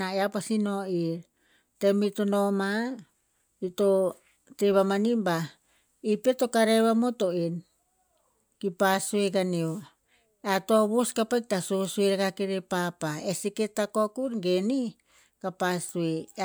na ear pasi no er. Tem ito noma ito teva mani ba, i pet to karev amot o en. Kipa sue kaneo, ar to vos kap ita sosue rakah ere papa, e seke tatok ur ge nih, kapa sue.